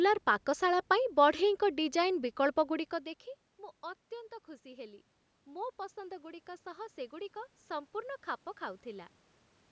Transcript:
ପାକଶାଳା ପାଇଁ ବଢ଼େଇଙ୍କ ଡିଜାଇନ୍ ବିକଳ୍ପଗୁଡ଼ିକ ଦେଖି ମୁଁ ଅତ୍ୟନ୍ତ ଖୁସି ହେଲି। ମୋ' ପସନ୍ଦଗୁଡ଼ିକ ସହ ସେଗୁଡ଼ିକ ସମ୍ପୂର୍ଣ୍ଣ ଖାପ ଖାଉଥିଲା!